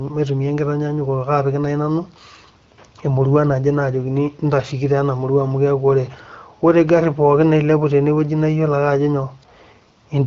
naitumia enkitanyanyukoto kapiki najii nanu emurua naje najokini entasheki enamurua amu keeku ore egari nailepua tene naa eyiolo ake Ajo